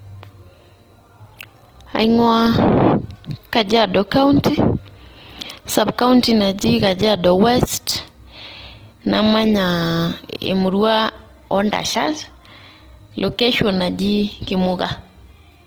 Aing'uaa kajiado county subcounty naji kajiado west, namanya emurua oo ntashat location naji Kimuka.